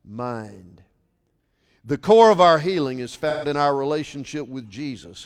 mind. The core of our healing is found in our relationship with Jesus,